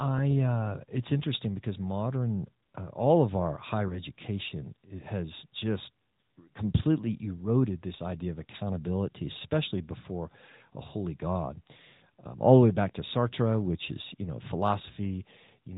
I uh, it's interesting because modern uh, all of our higher education has just completely eroded this idea of accountability, especially before a holy God. Um, all the way back to Sartre, which is you know philosophy. You